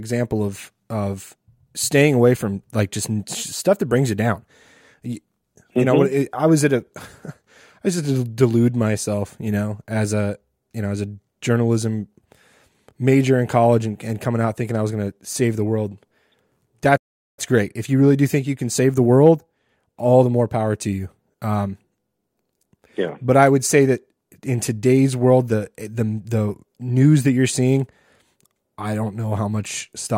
example of of staying away from like just stuff that brings you down. You, you mm-hmm. know, it, I was at a, I was just delude myself, you know, as a you know as a journalism major in college and, and coming out thinking I was going to save the world. That's great. If you really do think you can save the world, all the more power to you. Um, yeah. But I would say that in today's world, the the the news that you're seeing, I don't know how much stock